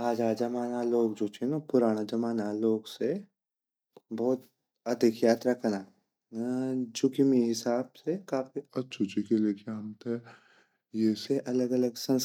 आजा जमाना लोग जु छिन उ पुराना जमाना लोगू सी भोत ज़्यादा अधिक यात्रा कना जु की मेरा हिसाब से काफी अच्छू ची किलेकी हमते ये से अलग-अलग